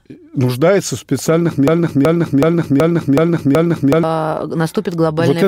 нуждается в специальных мерах э, наступит глобальное